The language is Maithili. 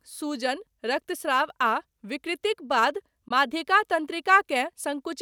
सूजन, रक्तस्राव आ विकृतिक बाद, माध्यिका तन्त्रिकाकेँ सङ्कुचित